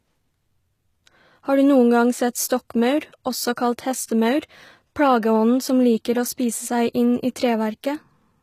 Har du noen gang sett stokkmaur, også kalt hestemaur, plageånden som liker å spise seg inn i treverket?